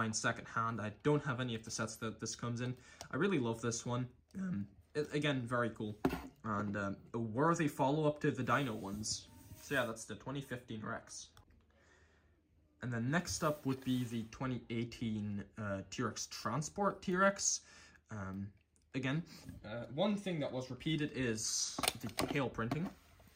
mine second hand. I don't have any of the sets that this comes in. I really love this one. Um, it, again, very cool. And um, a worthy follow-up to the Dino ones. So yeah, that's the 2015 Rex. And then next up would be the 2018 uh, T-Rex Transport T-Rex. Um, again, uh, one thing that was repeated is the tail printing.